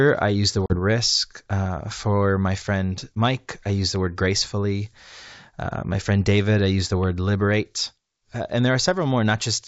I use the word risk. Uh, for my friend Mike, I use the word gracefully. Uh, my friend David, I use the word liberate. Uh, and there are several more, not just